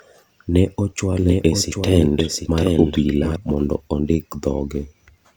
Ne ochuale e sitend mar obila mondo ondik thoge.